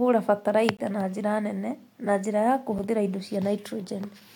kũhũũra fatalaitha na njĩra nene na njĩra ya kũhũthĩra indo cia nitrogen.